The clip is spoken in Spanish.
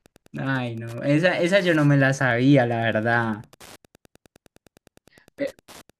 Ay, no, esa, esa yo no me la sabía, la verdad. Pero,